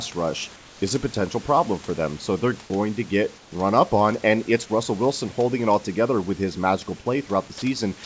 rush, is a potential problem for them. So they're going to get run up on. And it's Russell Wilson holding it all together with his magical play throughout the season.